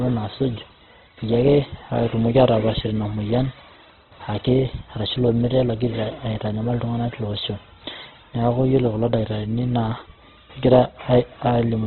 naasuj peyie etumoki atapash inamoyian ashu ilo mitayi logira aitanyamal iltungana lilo asho. Neeku iyiolo kulo dakitarini egira alimu.